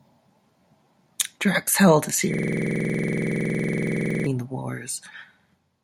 Drax held a series between the wars.